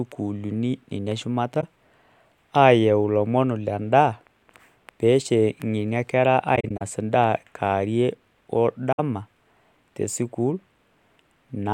sukuulini ine shumata aayau ilomon le ndaa ainas endaa dama te school naa